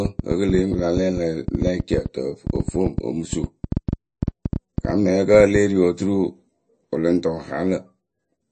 kǝ́ kǝ le yeemɨ kɨ la lɛ a la lɛ e ci ǝtǝ ǝf-ǝfo o mɨ su. gaamɛɛ kǝ́ e lée ri wǝ oturu wɨ lɨŋ tɨ wɨ haa lǝ̈